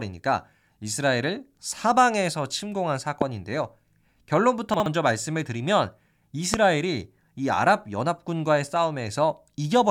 생겨버리니까 이스라엘을 사방에서 침공한 사건인데요. 결론부터 먼저 말씀을 드리면 이스라엘이 이 아랍 연합군과의 싸움에서